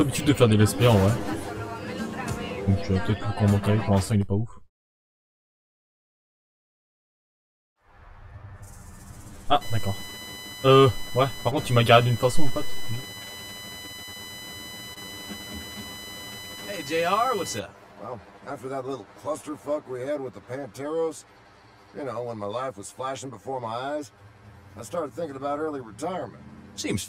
l'habitude de faire des let's play en vrai. Donc euh, peut-être que le commentaire pour l'instant il est pas ouf. Euh, ouais. Par contre, il m'a garé d'une façon, mon pote. Hey, JR, what's up? Well, after that little clusterfuck we had with the Panteros, you know, when my life was flashing before my eyes, I started thinking about early retirement. Seems